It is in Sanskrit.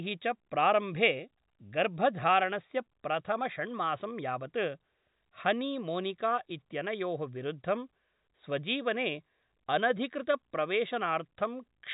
च प्रारम्भे, गर्भधारणस्य प्रथमषण्मासं यावत्, हनी मोनिका इत्यनयोः विरुद्धं, स्वजीवने अनधिकृतप्रवेशनार्थं